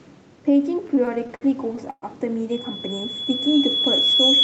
Beijing periodically goes after media companies seeking to purge social and internet